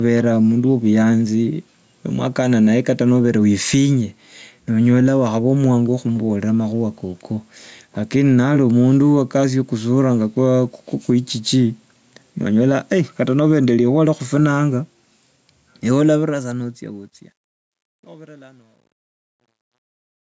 Khulokhubera mundu wo obuyanzi niwakana naye kata nobere wefinyire nonyola wakhaba wo mwangu okhumuborera amakhuwa ko- ko. Lakini nari omundu yakasia kusura nga kwe richina wenyola ata nobere nekhuwa ribere rikhufunanga ewe olavira sa nocha wochia. khulokhubera lano orenganga lano